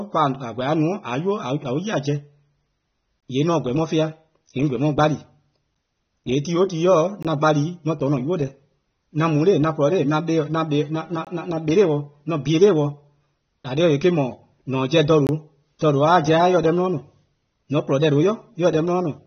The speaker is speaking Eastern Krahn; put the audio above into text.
:yee' :kaa :a no :a :korn :a 'ye no 'nynuu: :a 'ye-uh ya pobo:, :yee' 'on se :korn 'on 'ye fean', 'an :korn 'on 'ye gbali:, :yee' ti 'o ti 'an gbali-' 'an :to-dih 'an-a' 'nynuu: deh, 'an mu 'noror', 'an kpon 'noror' ga-dih 'nor for :daa bo, 'an bleh-dih 'nor :yor :daa bo, 'an-a' pobo: :dha :due' :dha :due' pobo-a se deh 'di :ne, :mor :on 'kpon deh :due'